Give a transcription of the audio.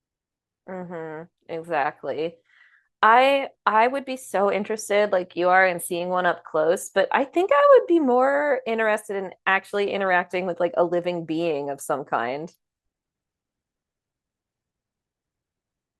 hmm exactly. I I would be so interested, like you are, in seeing one up close, but I think I would be more interested in actually interacting with like a living being of some kind.